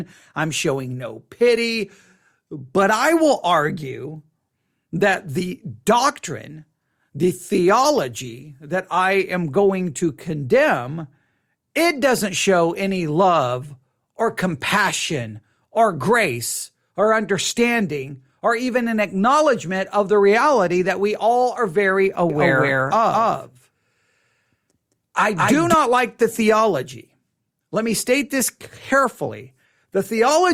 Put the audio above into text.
I'm showing no pity. But I will argue that the doctrine the theology that I am going to condemn, it doesn't show any love or compassion or grace or understanding or even an acknowledgement of the reality that we all are very aware of. I do not like the theology. Let me state this carefully. The theology